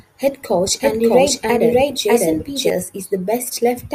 Head coach Andy Reid added, Jason Peters is the best left